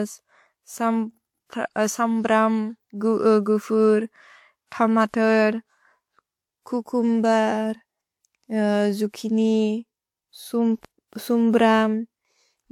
सम्ब्रम्, गुफुर्, तमतेर्, cucumber, zucchini, सुम्ब्रम्,